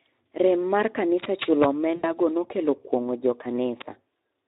Rem mar kanisa chulo omenda go nokelo kuong'o jo kanisa.